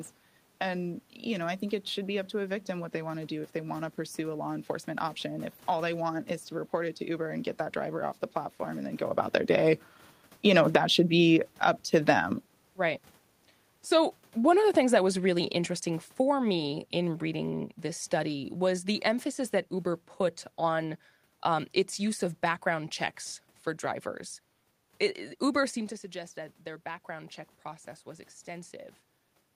And, you know, I think it should be up to a victim what they want to do if they want to pursue a law enforcement option. If all they want is to report it to Uber and get that driver off the platform and then go about their day, you know, that should be up to them. Right. So, one of the things that was really interesting for me in reading this study was the emphasis that Uber put on um, its use of background checks for drivers. It, Uber seemed to suggest that their background check process was extensive.